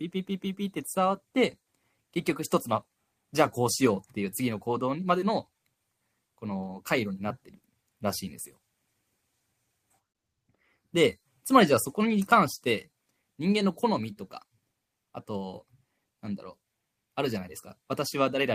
ピピピピピって伝わって、結局一つの、じゃあこうしようっていう次の行動までの、この回路になってるらしいんですよ。で、つまりじゃあそこに関して、人間の好みとか、あと、なんだろう、あるじゃないですか。私は誰々